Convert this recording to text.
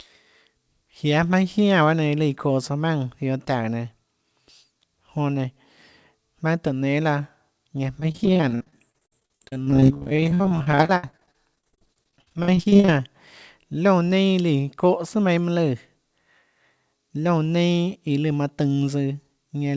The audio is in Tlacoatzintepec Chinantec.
jiáâ jmaønâ jiánã bahâ nenã iã lù çoå souã maùnã ziohå taùå nenã jonã nénå jmaønâ tùhå nénâ laã jmaønâ jiánã nonê tùhå nainhå guéâ iâ jouà manã jahâ laã jmaønâ jiánã liónã neinâ iã lùã çóhã sùà meinhâ mønâ lùã liónã neinâ iã lùã manã tønã tsøã